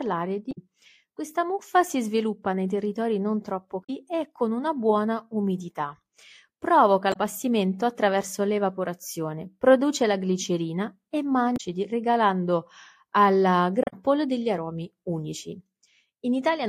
parlare di Questa muffa si sviluppa nei territori non troppo e con una buona umidità. Provoca l'appassimento attraverso l'evaporazione, produce la glicerina e mangia acidi, regalando al grappolo degli aromi unici. In Italia